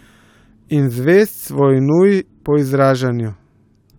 In zvest svoji nuji po izražanju.